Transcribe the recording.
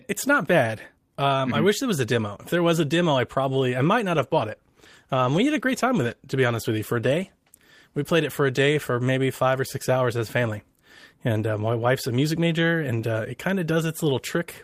It's not bad. Um, mm-hmm. I wish there was a demo. If there was a demo, I probably I might not have bought it. Um, we had a great time with it, to be honest with you, for a day. We played it for a day for maybe five or six hours as family. And uh, my wife's a music major, and uh, it kind of does its little trick